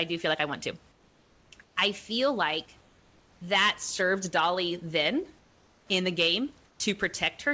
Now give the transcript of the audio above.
I do feel like I want to. I feel like that served Dolly then in the game to protect